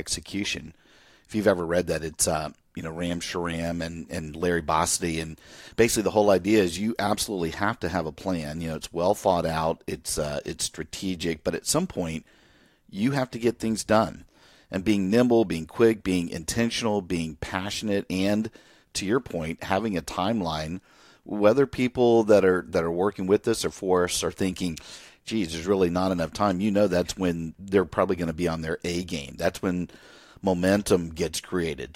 Execution. If you've ever read that, it's uh, you know Ram Charan and and Larry Bossidy, and basically the whole idea is you absolutely have to have a plan. You know, it's well thought out, it's uh, it's strategic, but at some point you have to get things done. And being nimble, being quick, being intentional, being passionate, and to your point, having a timeline whether people that are that are working with us or for us are thinking, geez, there's really not enough time, you know that's when they're probably going to be on their A game. That's when momentum gets created.